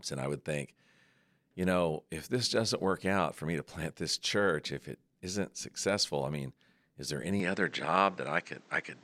and I would think, you know, if this doesn't work out for me to plant this church, if it isn't successful, I mean, is there any other job that I could I could